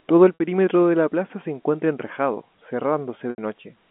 Todo el perímetro de la plaza se encuentra enrejado, cerrándose noche.